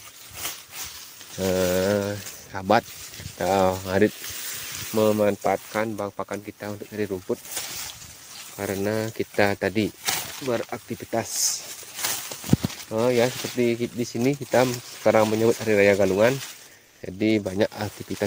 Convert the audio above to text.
eh, sahabat kita harus memanfaatkan bang pakan kita untuk cari rumput karena kita tadi beraktivitas oh ya seperti di sini kita sekarang menyebut hari raya Galungan jadi banyak aktivitas